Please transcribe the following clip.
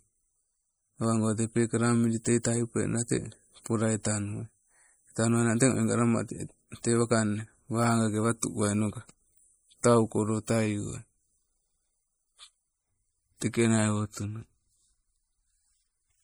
awago te pekala amili tei talupenna pola etanu, enawainang teng te wakangne wagake watu uwainoka taukolo taluwai, tekenai wotu.